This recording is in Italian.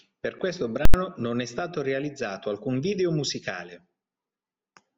Per questo brano non è stato realizzato alcun video musicale.